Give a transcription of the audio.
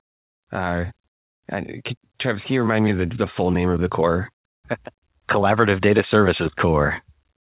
Uh, Travis, can you remind me the the full name of the core? Collaborative Data Services Core.